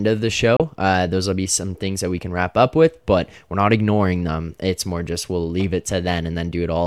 of the show. Uh, those will be some things that we can wrap up with, but we're not ignoring them. It's more just we'll leave it to then and then do it all